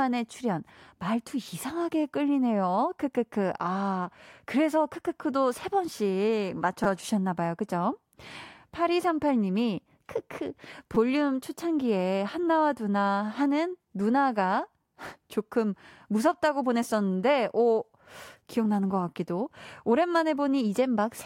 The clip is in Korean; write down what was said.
출연 말투 이상하게 끌리네요. 크크크 아 그래서 크크크도 세 번씩 맞춰 주셨나 봐요. 그죠? 8238님이 크크 볼륨 초창기에 한나와 두나 하는 누나가 조금 무섭다고 보냈었는데 오 기억나는 것 같기도. 오랜만에 보니 이젠 막